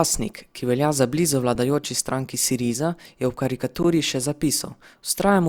Časnik, ki velja za blizu vladajoči stranki Siriza, je ob karikaturi še zapisal: "Vztrajamo